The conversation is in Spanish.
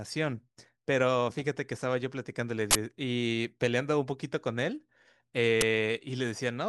animación, pero fíjate que estaba yo platicándole de- y peleando un poquito con él eh, y le decía, no,